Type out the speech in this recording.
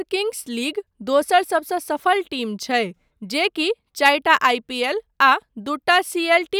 Kings league दोसर सबसँ सफल टीम छै, जेकि चारिटा आईपीएल आ दूटा सीएलटी